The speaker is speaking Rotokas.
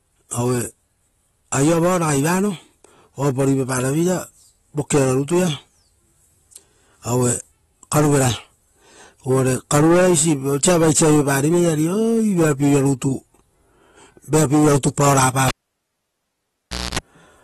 auee aioa vao ragai varo. Oapa ruipaparaveira vokiara rutuia aue karuvera. Uvare karuveraisi vosa vaisi aiopariveira ooii vearopie vira rutu vearopie vira rutu paora papere,